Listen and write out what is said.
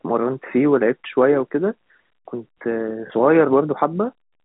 فيه ولعبت شوية وكده كنت آه، صغير برضو حبة